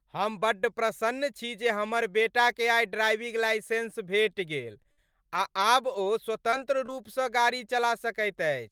हम बड्ड प्रसन्न छी जे हमर बेटाकेँ आइ ड्राइविङ्ग लाइसेन्स भेटि गेल आ आब ओ स्वतन्त्र रूपसँ गाड़ी चला सकैत अछि।